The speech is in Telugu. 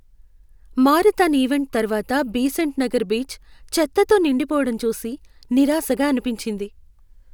మారథాన్ ఈవెంట్ తర్వాత బిసెంట్ నగర్ బీచ్, చెత్తతో నిండిపోవడం చూసి నిరాశగా అనిపించింది.